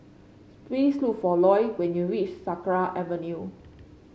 please look for Ilo when you reach Sakra Avenue